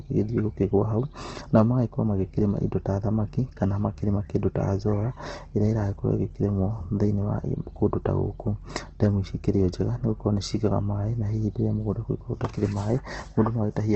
ingĩgĩthie kũgũa hau. Nao magagĩkorwo makĩrĩma indo ta thamaki, kana makĩrĩma kĩndũ ta Azolla, ĩrĩa ĩragĩkorwo ĩgĩkĩrĩmwo thĩ-inĩ wa kũndũ ta gũkũ. Ndemu ici ikĩrĩ o njega, nĩgũkorwo nĩcigaga maĩ na hihi rĩrĩa mũgũnda kũngĩkorwo gũtakĩrĩ maĩ, mũndũ noagĩtahie